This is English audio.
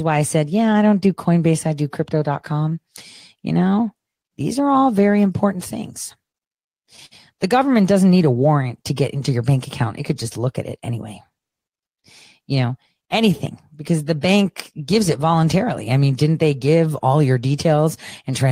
why I said, yeah, I don't do Coinbase, I do crypto.com. You know, these are all very important things. The government doesn't need a warrant to get into your bank account, it could just look at it anyway. You know, anything because the bank gives it voluntarily. I mean, didn't they give all your details and